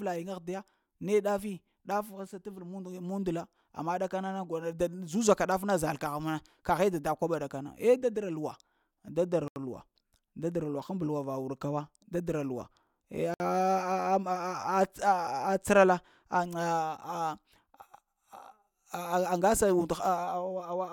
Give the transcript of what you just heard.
avla yiŋ aghdiya, ne ɗafi ɗaf sa ta vlə mun la amma ɗakana na ba zuzaka ɗaf na zal kagh ma kaghe dada kwaɓa dakana eh dadəɗa luwa, da dəra luwa dadəra luwa, həmaba luwa va wurka wa, dadəra luwa tsra la aŋga sal la